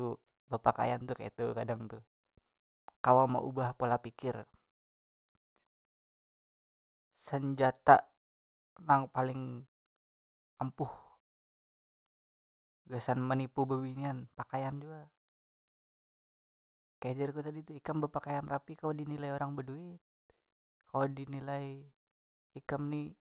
bepakaian tu kaitu kadang tuh kawa maubah pola pikir senjata nang paling ampuh gasan menipu bebinian pakaian jua kaya jar ku tadi tuh ikam bepakaian rapi kawa dinilai urang baduit kawa dinilai ikam ni